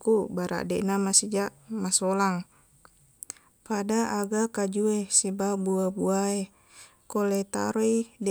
jukuq baraq deqna masijaq masolang pada aga kajuwe siba bua-bua e ko leitaroi